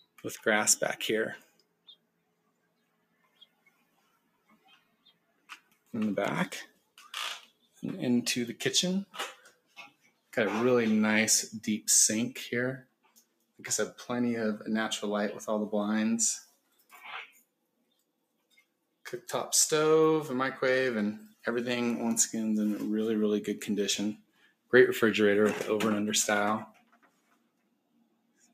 with grass back here. In the back and into the kitchen. Got a really nice deep sink here. Like I said, plenty of natural light with all the blinds. Cooktop stove and microwave and everything once again in really, really good condition. Great refrigerator with over and under style.